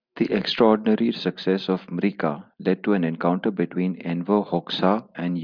The extraordinary success of "Mrika" led to an encounter between Enver Hoxha and